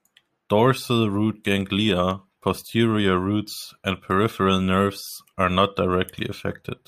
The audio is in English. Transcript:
Dorsal root ganglia, posterior roots and peripheral nerves are not directly affected.